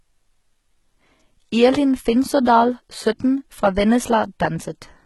Irlin Finsådal, 17, fra Vennesla danset.